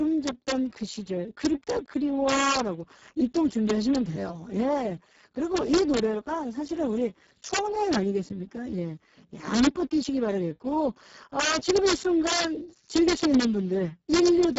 잡던 그 시절, 그립다 그리워. 라고 입동 준비하시면 돼요. 예. 그리고 이 노래가 사실은 우리 추억여행 아니겠습니까? 예. 양껏 뛰시기 바라겠고, 어, 지금 이 순간 즐길 수 있는 분들, 인류다.